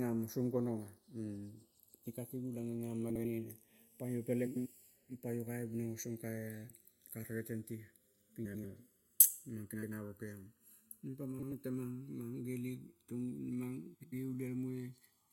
ma song gonong ah. Tikati gulang genga ma genene pa iyo peleng pa iyo kaibinogo song ka karege tente. Ping ing eh mang genga mo gegoing, koing ma pa mang temang geling togi ge ulielmoi